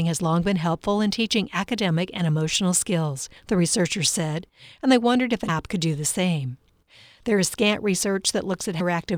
has long been helpful in teaching academic and emotional skills, the researchers said, and they wondered if an app could do the same. There is scant research that looks at interactive